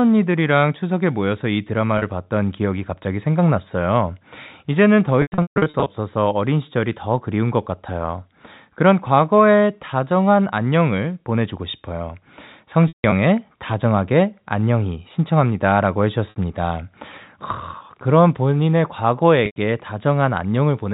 언니들이랑 추석에 모여서 이 드라마를 봤던 기억이 갑자기 생각났어요. 이제는 더 이상 그럴 수 없어서 어린 시절이 더 그리운 것 같아요. 그런 과거의 다정한 안녕을 보내주고 싶어요. 성시경의 다정하게 안녕히 신청합니다. 라고 해주셨습니다. 그런 본인의 과거에게 다정한 안녕을